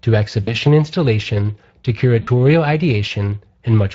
to exhibition installation to curatorial ideation and much